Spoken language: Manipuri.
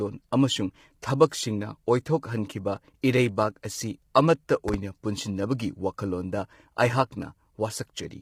ꯑꯃꯁꯨꯡ ꯊꯕꯛꯁꯤꯡꯅ ꯑꯣꯏꯊꯣꯛꯍꯟꯈꯤꯕ ꯏꯔꯩꯕꯥꯛ ꯑꯁꯤ ꯑꯃꯠꯇ ꯑꯣꯏꯅ ꯄꯨꯟꯁꯤꯟꯅꯕꯒꯤ ꯋꯥꯈꯜꯂꯣꯟꯗ ꯑꯩꯍꯥꯛꯅ ꯋꯥꯁꯛꯆꯔꯤ꯫